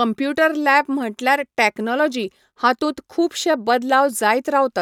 Computer lab म्हणटल्यार technology हातूंत खूबशे बदलाव जायत रावतात.